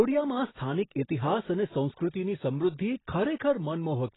કંબોડિયામાં સ્થાનિક ઇતિહાસ અને સંસ્કૃતિની સમૃદ્ધિ ખરેખર મનમોહક